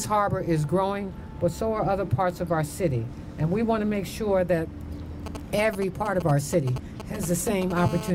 harbor is growing, but so are other parts of our city. And we want to make sure that every part of our city has the same opportunity.